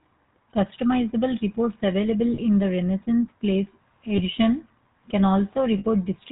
Customizable reports available in the Renaissance Place edition can also report